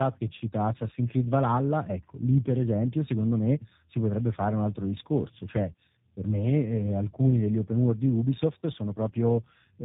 chat che cita Assassin's Creed Valhalla, ecco, lì per esempio secondo me si potrebbe fare un altro discorso, cioè per me eh, alcuni degli open world di Ubisoft sono proprio